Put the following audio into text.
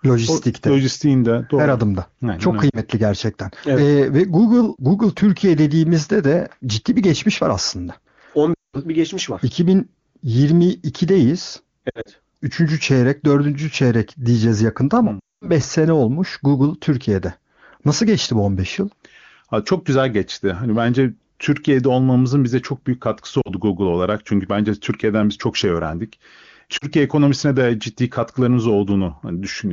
Lojistikte. O, lojistiğinde. Doğru. Her adımda. Aynen, Çok öyle. kıymetli gerçekten. Evet. Ee, ve Google Google Türkiye dediğimizde de ciddi bir geçmiş var aslında. 15 yıllık bir geçmiş var. 2022'deyiz. Evet üçüncü çeyrek, dördüncü çeyrek diyeceğiz yakında ama hmm. 15 sene olmuş Google Türkiye'de. Nasıl geçti bu 15 yıl? Ha, çok güzel geçti. Hani bence Türkiye'de olmamızın bize çok büyük katkısı oldu Google olarak. Çünkü bence Türkiye'den biz çok şey öğrendik. Türkiye ekonomisine de ciddi katkılarınız olduğunu hani, düşünüyoruz.